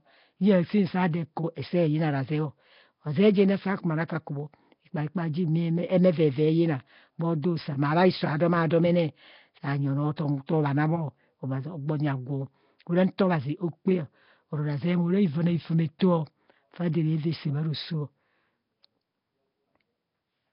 liya sin saa do eku esee yina razeebo razee junne saa ku ma ra ka kubho, ikpaikpa ajin hemeveve yina bhodu sa maa bhaise adomadomene, anyi onoo otom nto bhana bho obhazi ogbo nyi agwo ora nta obhazi okpa ọ, oro raze moo ra bhoron aifumeto faa adoo araa va a saa bharoso.